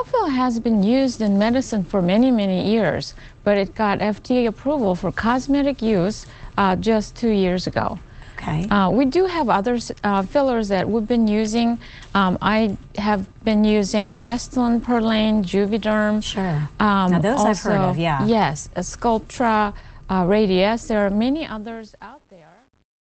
fill has been used in medicine for many, many years, but it got FDA approval for cosmetic use uh, just two years ago. Okay. Uh, we do have other uh, fillers that we've been using. Um, I have been using Restylane, Perlane, Juvederm. Sure. Um, now those also, I've heard of, yeah. Yes, uh, Sculptra, uh, Radiesse. There are many others out there. Uh,